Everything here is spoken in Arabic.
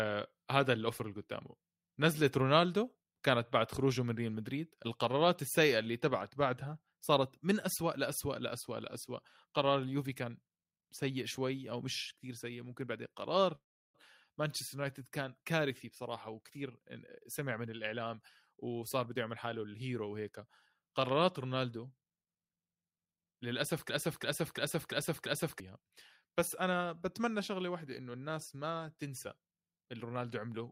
آه هذا الاوفر اللي قدامه نزله رونالدو كانت بعد خروجه من ريال مدريد القرارات السيئه اللي تبعت بعدها صارت من أسوأ لأسوأ لأسوأ لأسوأ قرار اليوفي كان سيء شوي او مش كثير سيء ممكن بعدين قرار مانشستر يونايتد كان كارثي بصراحه وكثير سمع من الاعلام وصار بده يعمل حاله الهيرو وهيك قرارات رونالدو للاسف فيها بس انا بتمنى شغله واحده انه الناس ما تنسى اللي رونالدو عمله